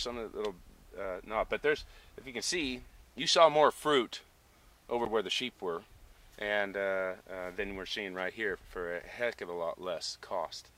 some a little uh, not. But there's, if you can see, you saw more fruit over where the sheep were and uh, uh, then we're seeing right here for a heck of a lot less cost.